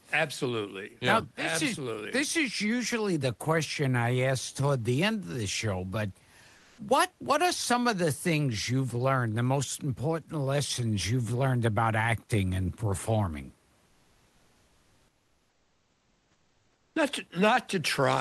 Absolutely. Yeah. Now, this Absolutely. Is, this is usually the question I ask toward the end of the show, but what what are some of the things you've learned, the most important lessons you've learned about acting and performing? Not to, not to try